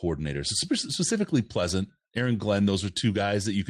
coordinators, specifically Pleasant, Aaron Glenn? Those are two guys that you